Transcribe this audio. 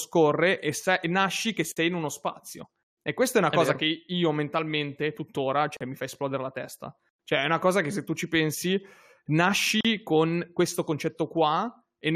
scorre e, sei, nasci che sei in uno spazio. E questa è una è cosa vero. che io mentalmente tuttora, cioè mi fa esplodere la testa. Cioè è una cosa che se tu ci pensi, nasci con questo concetto qua e